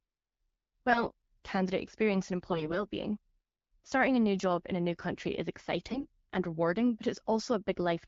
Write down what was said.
Well, candidate experience and employee well-being. Starting a new job in a new country is exciting and rewarding, but it's also a big life